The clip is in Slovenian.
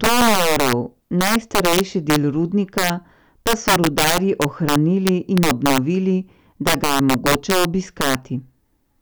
Antonijev rov, najstarejši del rudnika, pa so rudarji ohranili in obnovili, da ga je mogoče obiskati.